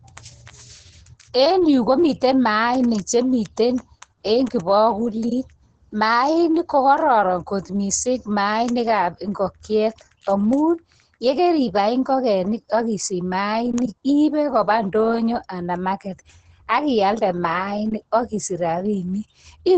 Enyu komiten maainik chemiten en kibakulit. Maainik ko koraran kot mising, maainikab ingokchet amun yekeribai ingokenik ak isich maainik iibe kopa ndonyo ana market ak ialde maainik ak isich rabinik.